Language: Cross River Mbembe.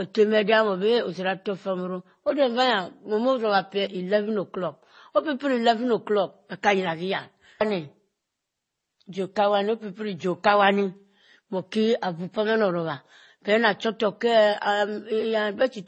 etem edawioh bii eh oziratok pham oronghim. Odenvanya mona osobha ffeh eleven o’clock. Opipiri eleven o’clock, bakayina hyan. Bami ijob-khawani opipiri ijob-khawani mokii avuu p’amann orobha beh nachotok hyan. Beh chi